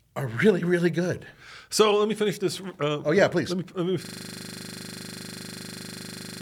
are really, really good. So let me finish this. Uh, oh, yeah, please. Let me, let me, finish